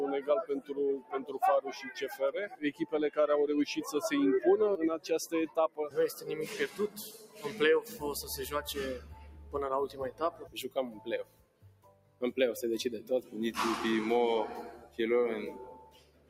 un egal pentru, pentru Faru și CFR, echipele care au reușit să se impună în această etapă. Nu este nimic pierdut, în play-off o să se joace până la ultima etapă. Jucăm în play-off în play se decide tot. need to be more killer and